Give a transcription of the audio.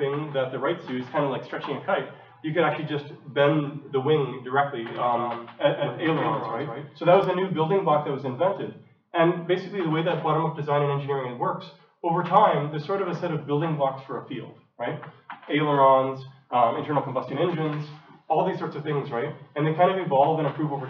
warping that the Wrights used, kind of like stretching a kite, you could actually just bend the wing directly um, at, with ailerons, right? So that was a new building block that was invented. And basically the way that bottom-up design and engineering works, over time, there's sort of a set of building blocks for a field, right? Ailerons, um, internal combustion engines, all these sorts of things, right? And they kind of evolve and improve over